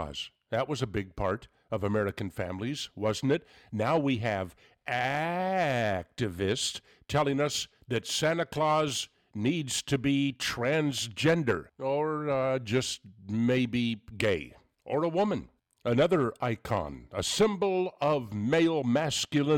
Claus. That was a big part of American families, wasn't it? Now we have activists telling us that Santa Claus needs to be transgender or uh, just maybe gay or a woman. Another icon, a symbol of male masculinity,